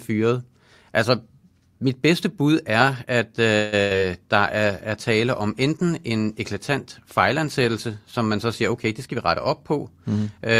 fyret? Altså, mit bedste bud er, at øh, der er, er tale om enten en eklatant fejlansættelse, som man så siger, okay, det skal vi rette op på, mm.